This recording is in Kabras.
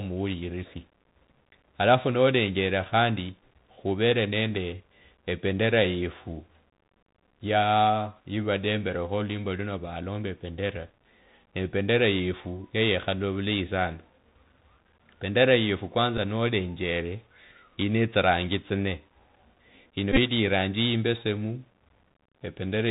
omuulilishi alafu nolengele khandi khuvere nende ependera yesi yaa yivalembelekho olwimbo kuno valombe ependera ne ependera yefu yeyekhala ovulayi sana pendera yefu kaana nolenjele yinetsiranji tsinee ino ilieranji imbesemu ependera